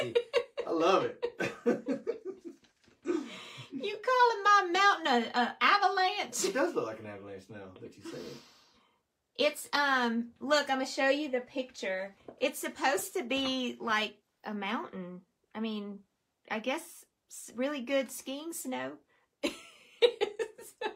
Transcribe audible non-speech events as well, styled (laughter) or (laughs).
I love it. (laughs) you calling my mountain an avalanche? It does look like an avalanche now that you say it. It's um. Look, I'm gonna show you the picture. It's supposed to be like a mountain. I mean, I guess really good skiing snow. (laughs) I